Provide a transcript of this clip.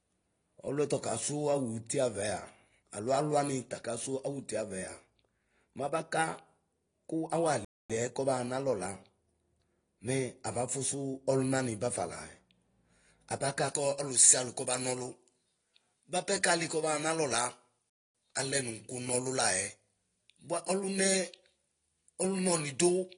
ɔluɛ tɔkasu awutieavɛa, alʋ aluwani takasu awuutieavɛa muabaka ku awualiɛ kɔbaɣa nalɔla mɛ abafusu ɔlunani bafa laɛ, abaka kɔ ɔlusialu kɔba nɔlu. Bapɛ Kali kɔbaɣa nalɔ la alɛ nu ku nɔlʋ laɛ ;bua ɔluna ɔnidu.